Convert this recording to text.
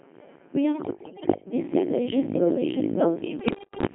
we are confident that this situation will be resolved soon